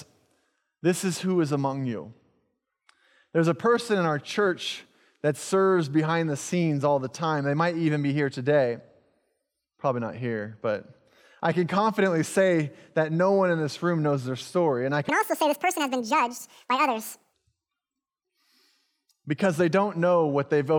this is who is among you. There's a person in our church that serves behind the scenes all the time. They might even be here today. Probably not here, but I can confidently say that no one in this room knows their story. And I can also say this person has been judged by others because they don't know what they've